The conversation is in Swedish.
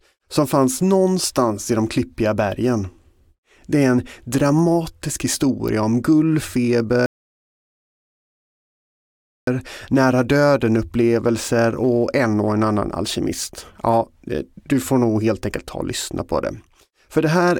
som fanns någonstans i de klippiga bergen. Det är en dramatisk historia om guldfeber, nära döden-upplevelser och en och en annan alkemist. Ja, eh, du får nog helt enkelt ta och lyssna på det. För det här